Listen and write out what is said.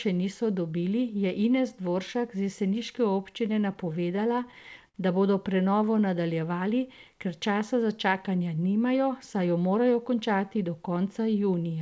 še niso dobili, je Ines Dvoršak z jeseniške občine napovedala, da bodo prenovo nadaljevali, ker časa za čakanje nimajo, saj jo morajo končati do konca junija.